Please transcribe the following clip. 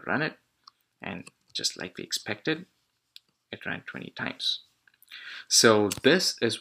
to run it and just like we expected, it ran 20 times. So this is